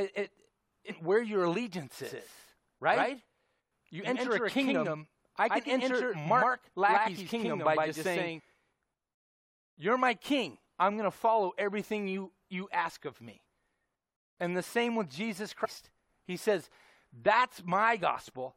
It, it it where your allegiance is, right? you enter a kingdom. I can enter Mark Lackey's kingdom by just saying, You're my king. I'm going to follow everything you, you ask of me. And the same with Jesus Christ. He says, That's my gospel,